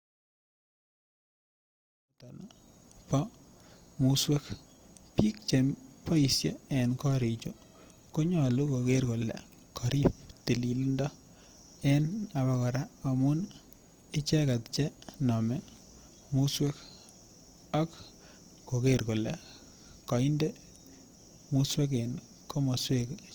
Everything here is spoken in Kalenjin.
ko chebo korichoto bo muswek bik Che boisye en korichu ko nyolu koger kole karib tililindo en abakora amun icheget Che nome muswek ak koker kole kainde muswek en komoswek